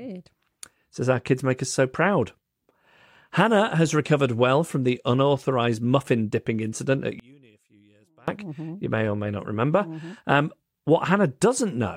Weird. Says our kids make us so proud. Hannah has recovered well from the unauthorized muffin dipping incident at uni a few years mm-hmm. back. Mm-hmm. You may or may not remember. Mm-hmm. Um, what Hannah doesn't know